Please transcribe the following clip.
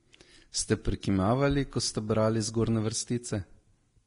Ste prikimavali, ko ste brali zgornje vrstice?